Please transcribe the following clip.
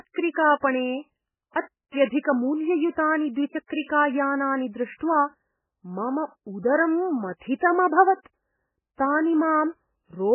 द्विचक्रिकापणे अत्यधिकमूल्ययुतानि द्विचक्रिकायानानि दृष्ट्वा मम उदरं मथितमभवत्। तानि माम्